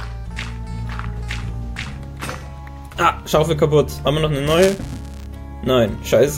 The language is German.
Ah, Schaufel kaputt. Haben wir noch eine neue? Nein, scheiße.